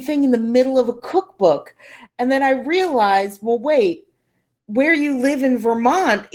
thing in the middle of a cookbook and then i realized well wait where you live in vermont